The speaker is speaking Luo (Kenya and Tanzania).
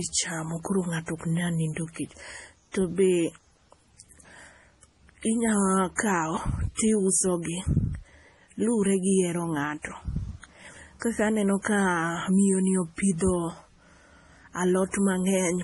tichamo koro ng'ato ok nya nindo kech. To be inya kawo ti usogi luregi hero ng'ato kaka aneno kaa miyoni opidho alot mang'eny